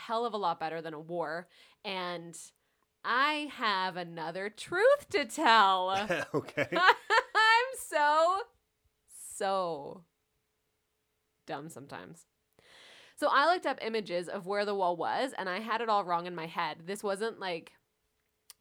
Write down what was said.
hell of a lot better than a war, and I have another truth to tell. okay. I'm so, so dumb sometimes. So I looked up images of where the wall was, and I had it all wrong in my head. This wasn't like